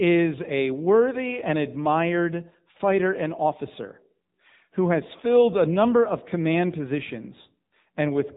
is a worthy and admired fighter and officer who has filled a number of command positions and with